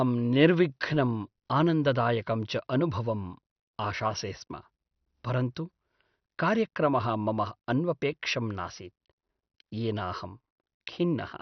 निर्विघ्नं आनन्ददायकं च अनुभवम् आशासे स्म, परन्तु कार्यक्रमः मम अन्वपेक्षं नासीत्। येनाहं खिन्नः।